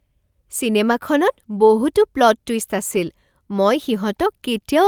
চিনেমাখনত বহুতো plot twist আছিল! মই সিহঁতক কেতিয়াও